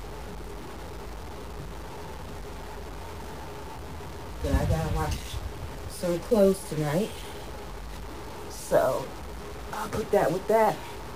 wash some clothes tonight. So I'll put that with that.